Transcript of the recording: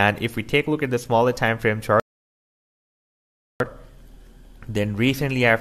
if we take a look at the smaller time frame chart, then recently after